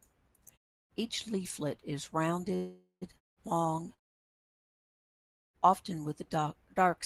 Each leaflet is rounded, long, often with a dark